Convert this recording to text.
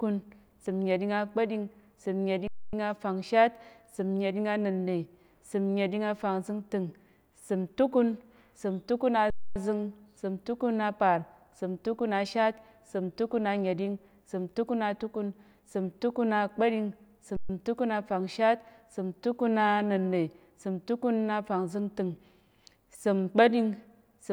səmnyeɗing akpa̱ding səmnyeɗing afangshat səmnyeɗing anənne səmnyeɗing afangzingting səmtukun səmtukunazing səmtukun apar səmtukun ashat səmtukun atukun səmtukun akpa̱ding səmtukun afangshat səmtukun anənne səmtukun afangzingting səmkpa̱ɗing